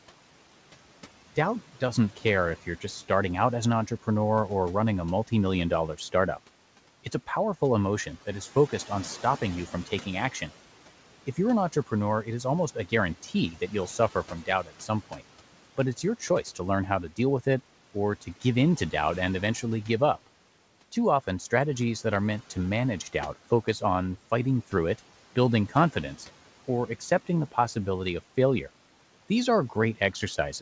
Doubt doesn't care if you're just starting out as an entrepreneur or running a multi million dollar startup. It's a powerful emotion that is focused on stopping you from taking action. If you're an entrepreneur, it is almost a guarantee that you'll suffer from doubt at some point, but it's your choice to learn how to deal with it or to give in to doubt and eventually give up. Too often, strategies that are meant to manage doubt focus on fighting through it, building confidence, or accepting the possibility of failure. These are great exercises,